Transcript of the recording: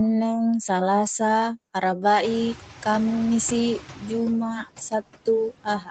Sanneng, salasa, araba'i, kammisi', juma', sattu, aha'